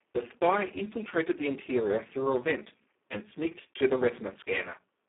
The spy infiltrated the interior through a vent and sneaked to the retina scanner.